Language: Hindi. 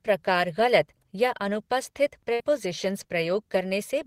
प्रकार गलत या अनुपस्थित प्रेपोज़िशन्स प्रयोग करने से